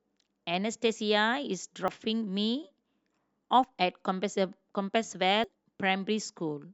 Anastasia is dropping me off at Compassvale Primary School